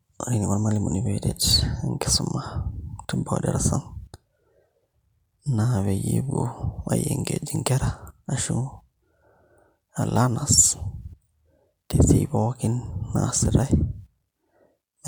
Ore eniko irmalimuni pee eret enkisuma teboo e darasa naa peyie epuo ai engage ashu leaners tesiai pookin naasitai